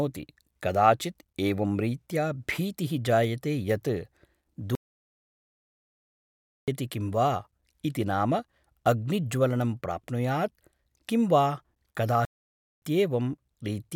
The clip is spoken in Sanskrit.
कदाचित् एवं रीत्या भीतिः जायते यत् किं वा इति नाम अग्निज्वलनं प्राप्नुयात् किं वा कदाचित् इत्येवं रीत्या